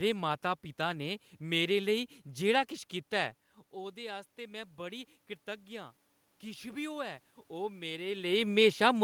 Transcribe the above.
माता-पिता ने मेरे लेई जेह्ड़ा किश कीता ऐ, ओह्दे आस्तै में बड़ी कृतज्ञ आं। किश बी होऐ , ओह् मेरे लेई म्हेशा